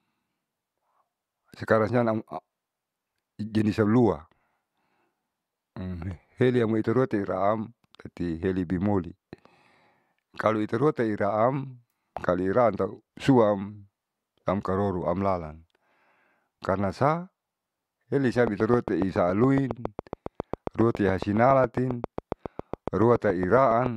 sekarang siam jenis siam lua. seliamoi iteruataam tati helibimoli kalu iteruate iraam kalu iraan tau suam amkaroro amlalan karna saeliam itarua sa'arui ruasi hasinalati, ruatau iraan